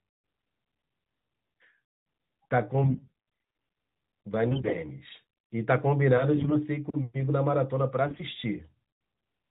Tá, com- Vai no Denis. E tá combinado de você ir comigo na maratona pra assistir.